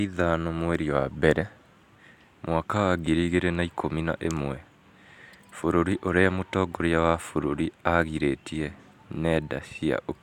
ithano mweri wa mbere mwaka wa ngiri igĩrĩ na ikũmi na ĩmwe Bũrũri ũrĩa mũtongoria wa bũrũri aagirĩtie ngenda cia